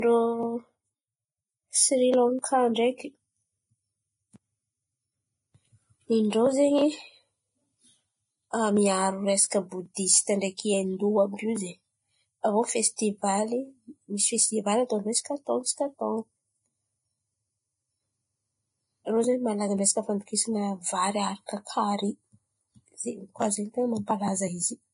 ndrô Sirilaka ndreky, nin-drô zen̈y miaro resaka bodista ndreky Aindy àby io zen̈y. Avô fesitivaly misy fesitivaly atô drô hisaka tôn̈ô, hisaka tôn̈ô. Irô zen̈y malaza amin’ny resaka vary aharaka karia zen̈y koa zen̈y ten̈a mampalaza izy.